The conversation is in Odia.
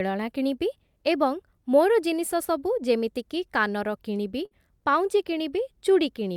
ଖେଳଣା କିଣିବି ଏବଂ ମୋର ଜିନିଷସବୁ ଯେମିତିକି କାନର କିଣିବି, ପାଉଁଜି କିଣିବି, ଚୁଡ଼ି